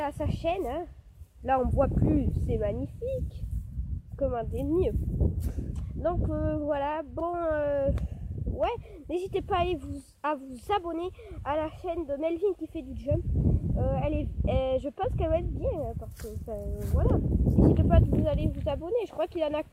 à sa chaîne. Hein. Là, on voit plus, c'est magnifique. des mieux. Donc euh, voilà, bon, euh, ouais, n'hésitez pas à vous, à vous abonner à la chaîne de Melvin qui fait du jump. Euh, euh, je pense qu'elle va être bien hein, parce que voilà. N'hésitez pas à vous allez vous abonner. Je crois qu'il en a